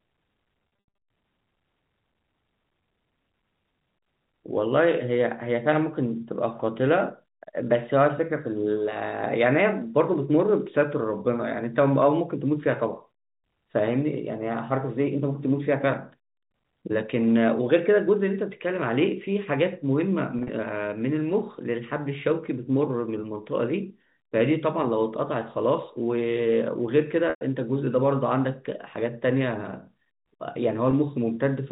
والله هي هي فعلا ممكن تبقى قاتلة بس هو الفكرة في ال يعني هي برضه بتمر بستر ربنا يعني انت أو ممكن تموت فيها طبعا فاهمني يعني حركه زي انت ممكن تموت فيها فعلا لكن آه، وغير كده الجزء اللي انت بتتكلم عليه في حاجات مهمه م- آه، من المخ للحبل الشوكي بتمر من المنطقه دي فدي طبعا لو اتقطعت خلاص و- وغير كده انت الجزء ده برضه عندك حاجات تانية آه، يعني هو المخ ممتد في